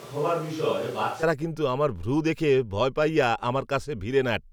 হবার বিষয় বাচ্চারা কিন্তু আমার ভ্রু দেখে ভয় পাইয়া আমার কাসে ভিরে না একটা